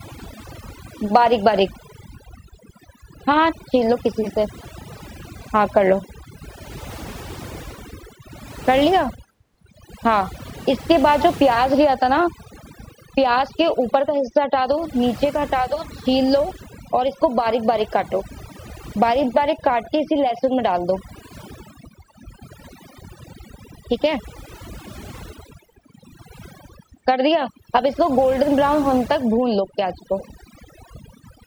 बारीक बारीक हाँ छील लो किसी से हाँ कर लो कर लिया हाँ इसके बाद जो प्याज लिया था ना प्याज के ऊपर का हिस्सा हटा दो नीचे का हटा दो छील लो और इसको बारीक बारीक काटो बारीक बारीक काट के इसी लहसुन में डाल दो ठीक है कर दिया अब इसको गोल्डन ब्राउन होने तक भून लो प्याज को